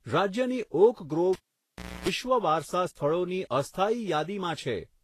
રાજ્યની Oak grove વિશ્વ વારસા સ્થળોની અસ્થાયી યાદીમાં છે.